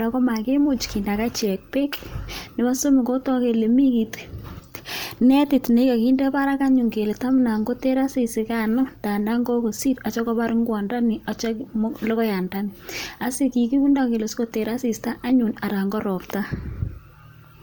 makimuch kinaga ichek beek nebo somok kotak kele mii kiit nekikde barak anyun kele tamna koter asisigan taanda kokosir atya kobar ngwondoni atya komong logoyandoni asikikinde sikoter asista anyun anan ko ropta.